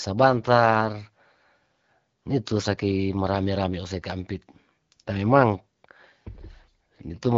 sabantar nitu saki meramerame ose kampit tamemang nitumo